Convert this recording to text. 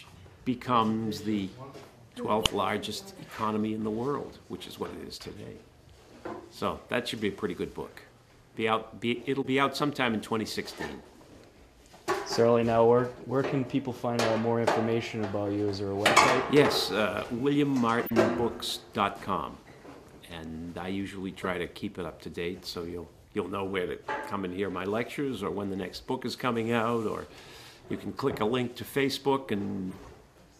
becomes the 12th largest economy in the world, which is what it is today. So that should be a pretty good book. Be out. Be, it'll be out sometime in 2016. Certainly. Now, where where can people find out more information about you? Is there a website? Yes, uh, WilliamMartinBooks.com, and I usually try to keep it up to date, so you'll you'll know where to come and hear my lectures, or when the next book is coming out, or you can click a link to Facebook and